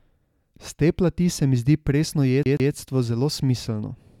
S te plati se mi zdi presnojedstvo zelo smiselno.